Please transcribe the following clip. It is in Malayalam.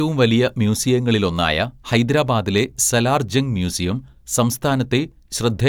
വലിയ മ്യൂസിയങ്ങളിലൊന്നായ ഹൈദരാബാദിലെ സലാർ ജംഗ് മ്യൂസിയം സംസ്ഥാനത്തെ